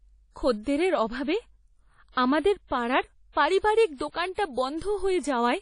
খদ্দেরের অভাবে আমাদের পাড়ার পারিবারিক দোকানটা বন্ধ হয়ে যাওয়ায়